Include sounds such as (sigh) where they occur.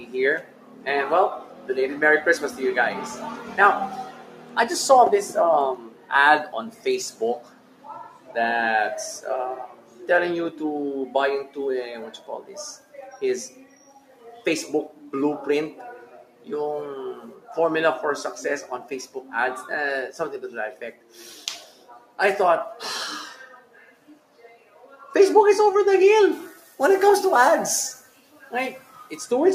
here. And well, belated Merry Christmas to you guys. Now, I just saw this um, ad on Facebook that's uh, telling you to buy into a, what you call this, is Facebook blueprint, yung formula for success on Facebook ads, uh, something to that effect. I thought, (sighs) Facebook is over the hill when it comes to ads. Right? It's too